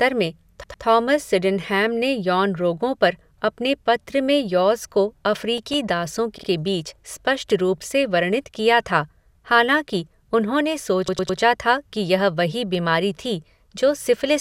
में Thomas Sydenham ने यौन रोगों पर अपने पत्र में यौज़ को अफ़्रीकी दासों के बीच स्पष्ट रूप से वर्णित किया था, हालाँकि उन्होंने सोचा था कि यह वही बीमारी थी जो सिफ़िलिस